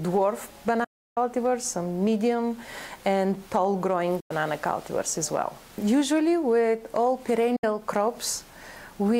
dwarf banana cultivars, some medium, and tall growing banana cultivars as well. Usually with all perennial crops,